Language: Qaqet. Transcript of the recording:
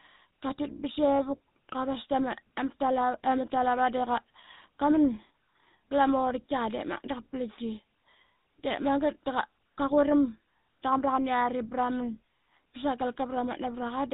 Qatit ba sevuk ba qavasta ma talavana de qaman glama orltkia de magat da qa plagi. De magat da qa quiram